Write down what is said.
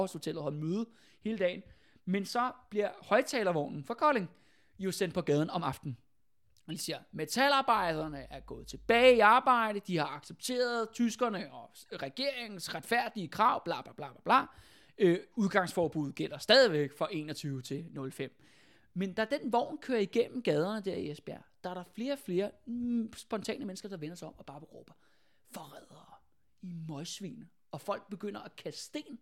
og har møde hele dagen. Men så bliver højtalervognen fra Kolding jo sendt på gaden om aftenen. Og de siger, metalarbejderne er gået tilbage i arbejde, de har accepteret tyskerne og regeringens retfærdige krav, bla bla bla bla bla. Øh, udgangsforbuddet gælder stadigvæk fra 21 til 05. Men da den vogn kører igennem gaderne der i Esbjerg, der er der flere og flere mm, spontane mennesker, der vender sig om og bare råber, forrædere, i møgsvin. Og folk begynder at kaste sten